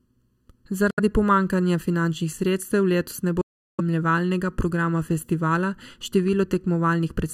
Zaradi pomanjkanja finančnih sredstev letos ne bo spremljevalnega programa festivala, število tekmovalnih